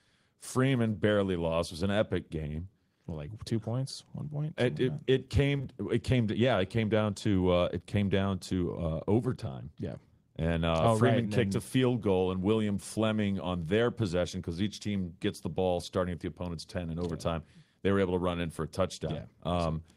Freeman barely lost. It was an epic game. Well, like two points, one point. It, it, it, came. It came. To, yeah, it came down to. Uh, it came down to uh, overtime. Yeah. And uh, oh, Freeman right. and kicked then, a field goal, and William Fleming on their possession because each team gets the ball starting at the opponent's ten in overtime. Yeah they were able to run in for a touchdown yeah. um,